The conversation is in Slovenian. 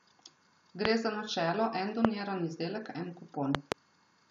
Gre za načelo en doniran izdelek, en kupon.